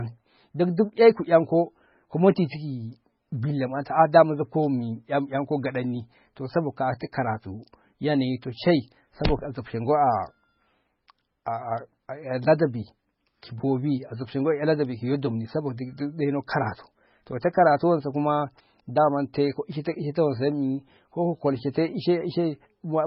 duk e ku enko ki motitki billa ma ta'a damu zobko min enko gaɗanni musabu kati karatu yanaito shai saboka sabshe nga a'ar ndabi shi bobi a zobshe ngoi alezabi ki'eye domni saboda duk ɗeno karatu to te karatu wan se kuma daman te ku ishe ta ishe ta wan se mi ko ko kolshe te ishe ishe wa